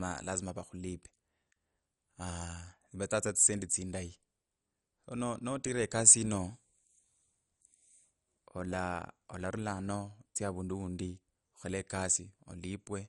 lasima vakhulipe. Alaah ivetsa tsa tsisendi. no no notira ekasi ino ola. ola alarula ano otse avandu undi, okhole ekasi, alipwe